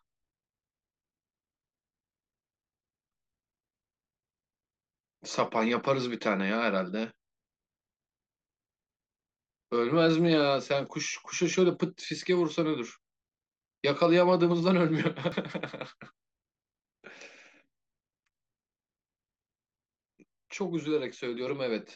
sapan yaparız bir tane ya herhalde. Ölmez mi ya? Sen kuş kuşa şöyle pıt fiske vursan ölür. Yakalayamadığımızdan ölmüyor. Çok üzülerek söylüyorum evet.